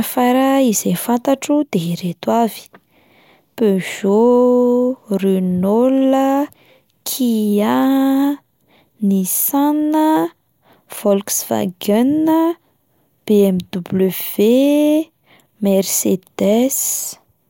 fiara izay fantatro de ireto avy: Peugeot, Renault a, Kia, Nissan a, Volkswagen a, BMW, Mercedes.